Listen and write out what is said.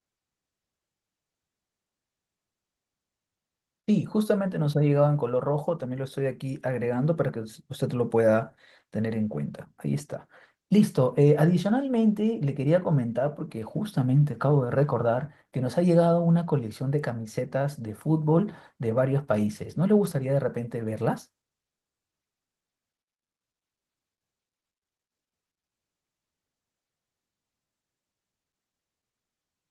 Sí, justamente nos ha llegado en color rojo, también lo estoy aquí agregando para que us- usted lo pueda tener en cuenta. Ahí está. Listo. eh, adicionalmente, le quería comentar, porque justamente acabo de recordar que nos ha llegado una colección de camisetas de fútbol de varios países. ¿No le gustaría de repente verlas?